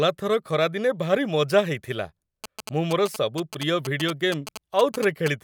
ଥର ଖରାଦିନେ ଭାରି ମଜା ହେଇଥିଲା । ମୁଁ ମୋର ସବୁ ପ୍ରିୟ ଭିଡିଓ ଗେମ୍ ଆଉଥରେ ଖେଳିଥିଲି